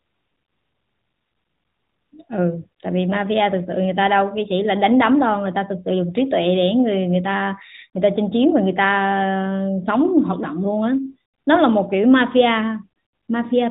ừ tại vì mafia thực sự người ta đâu cái chỉ là đánh đấm đâu người ta thực sự dùng trí tuệ để người người ta người ta chinh chiến và người ta sống hoạt động luôn á nó là một kiểu mafia mafia